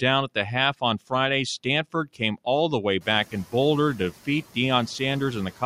down at the half on Friday, Stanford came all the way back in Boulder to defeat Deion Sanders and the